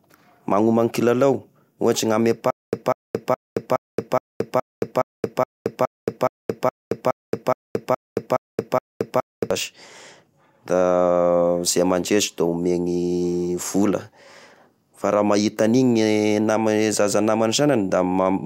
magnomany kilalao, ohatry ny amy paka zashy da zay mandresy da omegny vola, fa raha mahita an'igny ny nama zaza namany sanany da